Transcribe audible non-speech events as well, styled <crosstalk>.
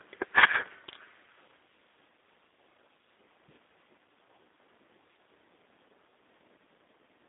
<laughs>